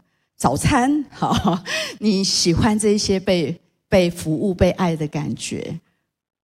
早餐，好，你喜欢这些被被服务、被爱的感觉。